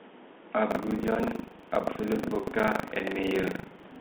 Apgujeong Absolut Vodka and Mayer